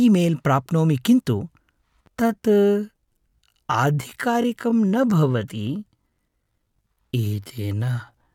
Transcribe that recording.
E mail प्राप्नोमि किन्तु तत् आधिकारिकं न भवति । एतेन